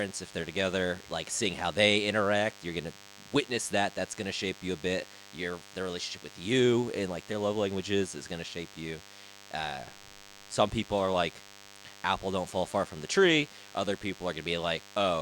if they're together like seeing how they interact, you're gonna witness that that's going to shape you a bit your their relationship with you and like their love languages is going to shape you uh some people are like apple don't fall far from the tree other people are going to be like oh